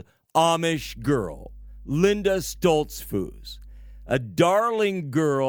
Amish girl, Linda Stoltzfoos a darling girl